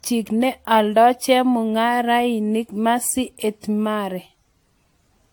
ne alda chegigararanegee Mercy Ehimare